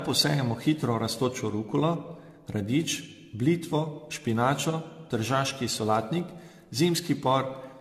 posejemo hitro rastočo rukolo, radič, blitvo, špinačo, tržaški solatnik, zimski por,